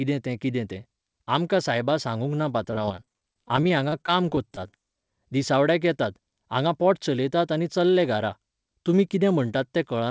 कितें तें कितें तें. आमकां सायबा सांगूंक ना पात्रांवान. आमी हांगा काम कोरतात. दिसवाड्याक येतात. हांगा पोट चलयतात आनी चल्ले घारा. तुमी कितें म्हणटात तें कळना